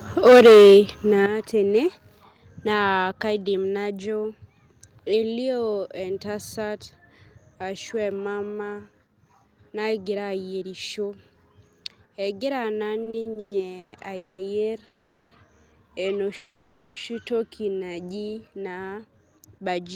Ore na tene na kaidim najo elio entasat ashu emama nagira ayierisho egira na ninye ayier enoshi toki naji na bajia